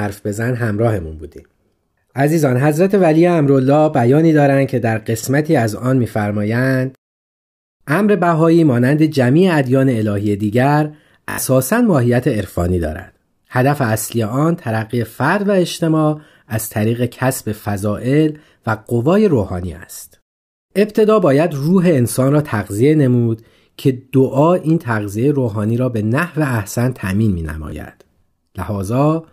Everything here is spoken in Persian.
حرف بزن همراهمون بودیم عزیزان حضرت ولی امرالله بیانی دارند که در قسمتی از آن میفرمایند امر بهایی مانند جمعی ادیان الهی دیگر اساسا ماهیت عرفانی دارد هدف اصلی آن ترقی فرد و اجتماع از طریق کسب فضائل و قوای روحانی است ابتدا باید روح انسان را تغذیه نمود که دعا این تغذیه روحانی را به نحو احسن تمین می نماید. لحاظا